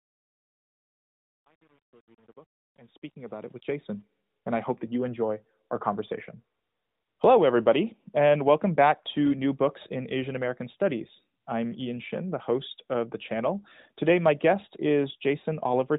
race studies. I really enjoyed reading the book and speaking about it with Jason, and I hope that you enjoy our conversation. Hello, everybody, and welcome back to New Books in Asian American Studies. I'm Ian Shin, the host of the channel. Today, my guest is Jason Oliver